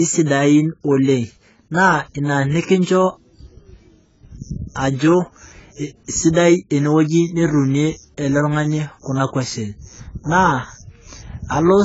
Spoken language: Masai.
kisidain oleng naa ina nikincho ajo sidai ene wueji netuunie ele tungani kuna kwashen. Naa alo